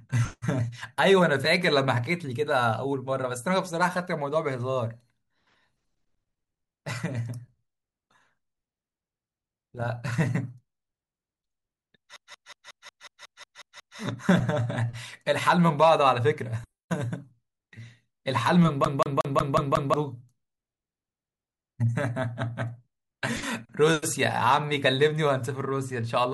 ايوه انا فاكر لما حكيت لي كده اول مرة بس انا بصراحة خدت الموضوع بهزار لا الحال من بعضه على فكرة الحال من بعضه روسيا يا عمي كلمني وهنسافر روسيا ان شاء الله